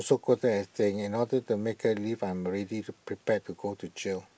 also quoted as saying in order to make her leave I'm already to prepared to go to jail